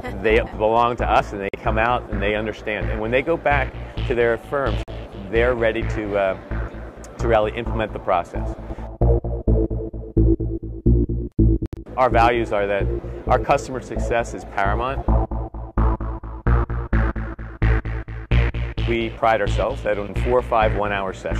they belong to us and they come out and they understand. And when they go back to their firms, they're ready to, uh, to really implement the process. Our values are that our customer success is paramount. We pride ourselves that in four or five one-hour sessions,